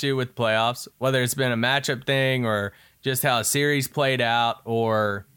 you with playoffs whether it's been a matchup thing or just how a series played out or